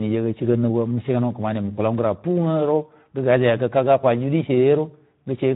yaga ceguannaw, ga məce gəna kəmani nukulaw gərafu ara, gajay ga gəka gaffarə decero, cegə